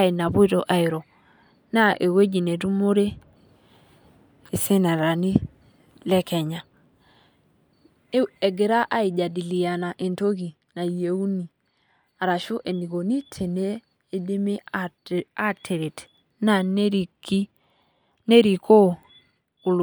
napuoito airo. Naa ewueji netumore esenetani le Kenya egira iajadikiana entoki nayouni arashu eneikini tenidimi ateret naa naneriki nerikoo